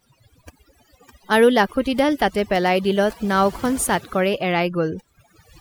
আৰু লাখুঁটিডাল তাতে পেলাই দিলত নাওখন চাটকৰে এৰাই গল